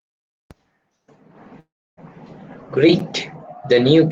Greet the new